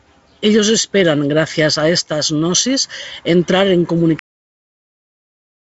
Ellos esperan, gracias a esta gnosis, entrar en comunicación